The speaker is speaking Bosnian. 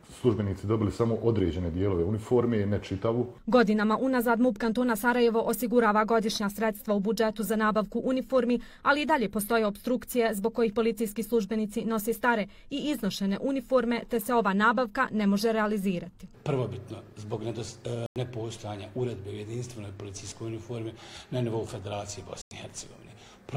službenici dobili samo određene dijelove uniforme i nečitavu. Godinama unazad MUP kantona Sarajevo osigurava godišnja sredstva u budžetu za nabavku uniformi, ali i dalje postoje obstrukcije zbog kojih policijski službenici nose stare i iznošene uniforme, te se ova nabavka ne može realizirati. Prvobitno, zbog e, nepostojanja uredbe u jedinstvenoj policijskoj uniformi na nivou Federacije Bosne i Hercegovine.